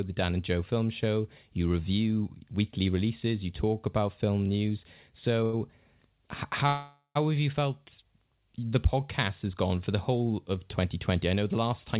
the Dan and Joe Film Show, you review weekly releases, you talk about film news. So, h- how have you felt? The podcast has gone for the whole of 2020. I know the last time